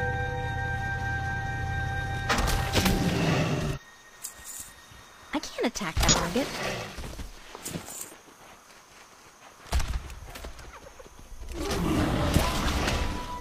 can't attack that target.